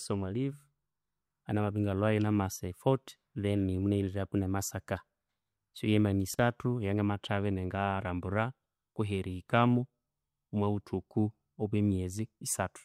omwa leave namabya nga lwayo nga masa e fort then munaghendireko ne masaka. So ye myanya isathu eyangamathabya inga rambura kwehi erihikamo omwa buthuku obwa emiezi isathu.